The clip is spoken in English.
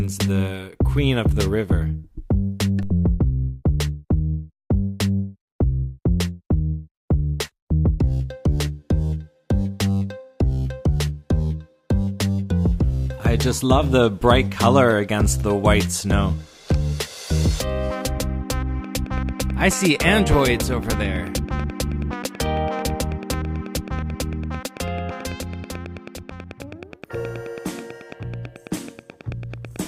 the Queen of the River. I just love the bright color against the white snow. I see androids over there.